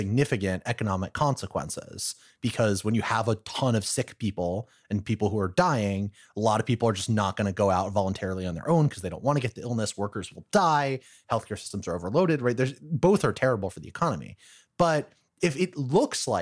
significant economic consequences because when you have a ton of sick people and people who are dying, a lot of people are just not going to go out voluntarily on their own because they don't want to get the illness. Workers will die. Healthcare systems are overloaded, right? There's, both are terrible for the economy. But if it looks like,